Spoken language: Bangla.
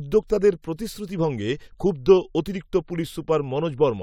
উদ্যোক্তাদের প্রতিশ্রুতিভঙ্গে, ক্ষুব্ধ, অতিরিক্ত পুলিশ সুপার মনোজ, বর্মাও